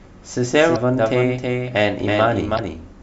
Cicero Davonte and Imani